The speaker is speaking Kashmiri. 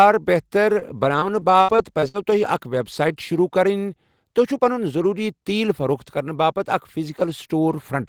بہتر بناونہٕ باپتھ پَزٮ۪و تۄہہِ اکھ ویب سائٹ شروٗع کرٕنۍ تُہۍ چھِو پنُن ضروٗری تیل فروخت کرنہٕ باپتھ اکھ فزیکل سٹور فرنٹ